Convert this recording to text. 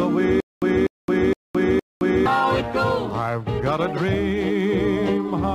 the weekend How it goes. I've got a dream